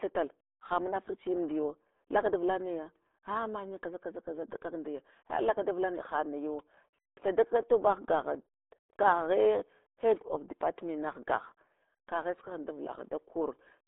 lala, ha munafurchi amdiya wo, laka davla naya a manya kaza kaza kaza kak ndaya a alaka davla naya had nayuwo, thadaka toba ghgagha kaghe head of department na aghga gh, kaghe sukwaghal davlagh da kor